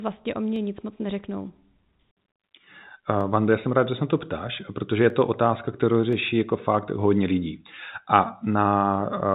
vlastně o mě nic moc neřeknou. Vando, já jsem rád, že se na to ptáš, protože je to otázka, kterou řeší jako fakt hodně lidí. A na